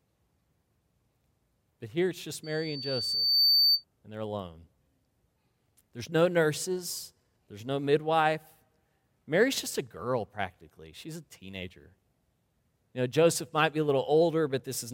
But here it's just Mary and Joseph, and they're alone. There's no nurses, there's no midwife. Mary's just a girl, practically. She's a teenager. You know, Joseph might be a little older, but this is